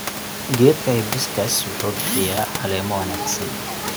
Geedka hibiscus wuxuu bixiya caleemo wanaagsan.